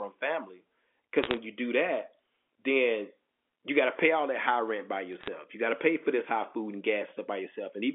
from family because when you do that, then you got to pay all that high rent by yourself. You got to pay for this high food and gas stuff by yourself. And